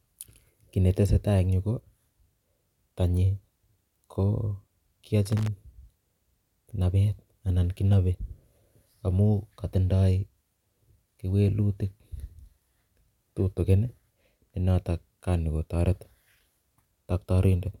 Ki netesetai eng yu ko tanyi ko kiochin napet anan kinope amu katindoi kewelutik tutikin ne noto kanokotoret daktorindet.